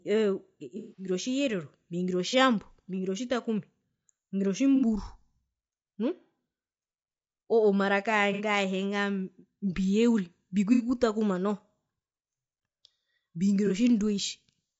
Ee otjiherero, mbihingira otjitakume mbihingira otjimburu uuummm omaraka nga aehe nga mbiyeii uriri mbikwii okutakuma noho mbihingira otjindweitji